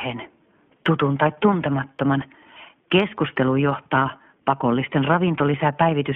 tutun tai tuntemattoman, keskustelu johtaa pakollisten ravintolisäpäivitysten